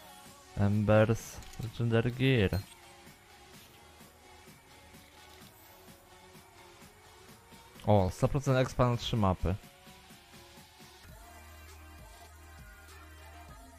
Embers. Legendary Gear. O, 100% expa na 3 mapy.